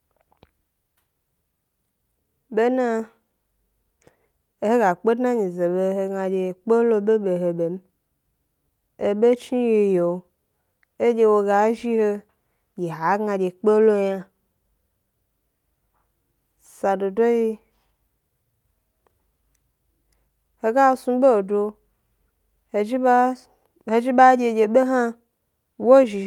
bena he ga kpe dna e nyize be he gna kpelo be e be he be m, ebe chniyiyio edye wo ga zhi he ge ha gna dye kpelo yna. Sadodo yi, he ga snu bedo he zhi ba hezhi ba dye dye be hna wo zhi